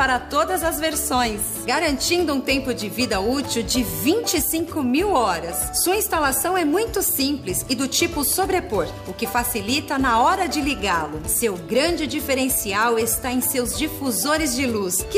para todas as versões, garantindo um tempo de vida útil de 25 mil horas. Sua instalação é muito simples e do tipo sobrepor, o que facilita na hora de ligá-lo. Seu grande diferencial está em seus difusores de luz, que